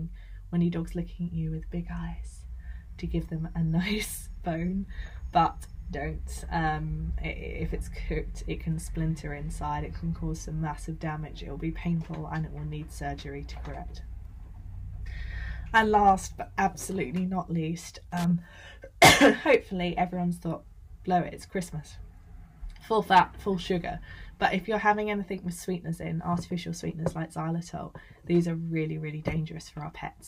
when your dog's looking at you with big eyes to give them a nice bone, but don't. Um, if it's cooked, it can splinter inside, it can cause some massive damage, it will be painful, and it will need surgery to correct. And last but absolutely not least, um, hopefully everyone's thought, blow it, it's Christmas. Full fat, full sugar. But if you're having anything with sweeteners in, artificial sweeteners like xylitol, these are really, really dangerous for our pets.